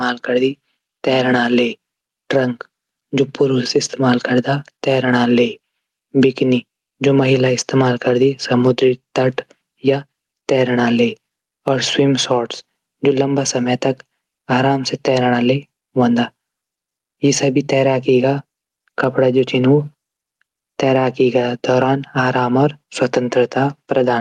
करदा। तैरणा ले ट्रंक जू पुरूष इस्तेमाल करदिन। तैरणा ले बिकनी महिला इस्तेमाल करदा समुद्री तट या तरीणा ले स्वीम सॉट जू लंबा समय तक आराम से तैरणा ले। इस सभी तैराकी का कपडा जू छन। तैराकी दौरान आराम और स्वतंत्रता प्रदान